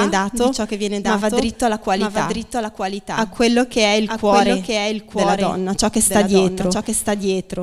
di ciò che viene dato, ma va dritto alla qualità, a quello che è il cuore della donna, ciò che sta dietro.